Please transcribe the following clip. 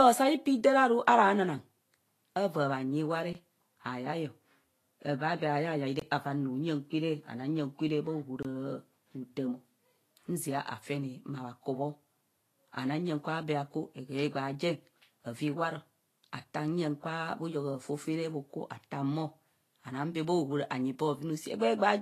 daa pi daa re aru harana nang, avaa bhanyi iwa re ayai o. avaa baa yayai anuu huyeng kwe o. anaa nye kware bha ohora odam nzia afene a kubo ana nang nye kwa adee ku egbee hegbee ajen avaa iwaro ataang huyeng kwa bhu họhọr aafoo fere bhu kuo ataang bho anang bee bha ahora anyi bee bhovenaoshi egbee hegbee